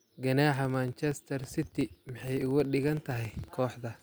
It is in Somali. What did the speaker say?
Ganaaxa Manchester City: maxay uga dhigan tahay kooxda?